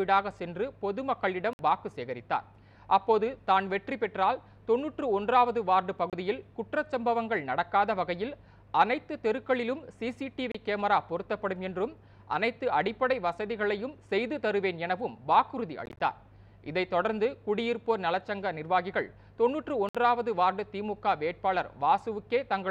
வீடாக சென்று பொதுமக்களிடம் வாக்கு சேகரித்தார் அப்போது தான் வெற்றி பெற்றால் தொன்னூற்று ஒன்றாவது வார்டு பகுதியில் குற்றச்சம்பவங்கள் நடக்காத வகையில் அனைத்து தெருக்களிலும் சிசிடிவி கேமரா பொருத்தப்படும் என்றும் அனைத்து அடிப்படை வசதிகளையும் செய்து தருவேன் எனவும் வாக்குறுதி அளித்தார் இதைத் தொடர்ந்து குடியிருப்போர் நலச்சங்க நிர்வாகிகள் தொன்னூற்று ஒன்றாவது வார்டு திமுக வேட்பாளர் வாசுவுக்கே